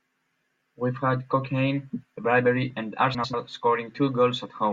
We've had cocaine, bribery and Arsenal scoring two goals at home.